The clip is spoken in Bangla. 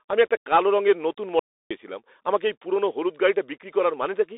আমি একটা কালো রঙের নতুন চেয়েছিলাম। আমাকে এই পুরনো হলুদ গাড়িটা বিক্রি করার মানে কি?